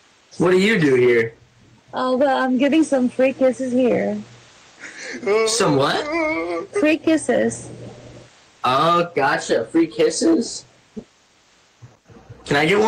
do you do here? Oh well, I'm giving some free kisses here. Some what? Free kisses. Oh, gotcha. Free kisses? Can I get